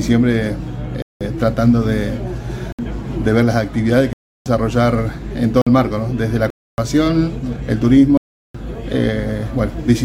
diciembre eh, tratando de, ver las actividades que desarrollar en todo el marco, desde la conservación, el turismo, eh,